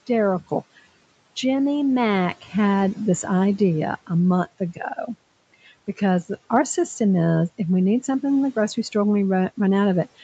hysterical. Jimmy Mack had this idea a month ago because our system is if we need something in the grocery store and we run out of it,